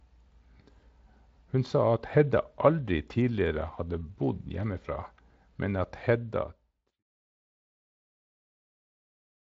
Hun sa at Hedda aldri tidligere hadde bodd hjemmefra, men at Hedda trivdes i Sogndal.